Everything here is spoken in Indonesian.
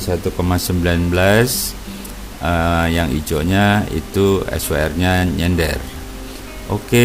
uh, yang hijaunya itu SWR-nya nyender. Oke,